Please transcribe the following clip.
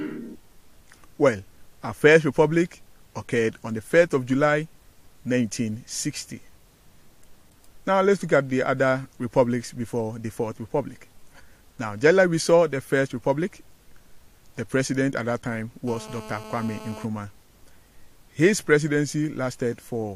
Well, our first republic occurred on the 3rd of July 1960. Now let's look at the other republics before the Fourth Republic. Now, just like we saw the First Republic, the president at that time was Dr. Kwame Nkrumah. His presidency lasted for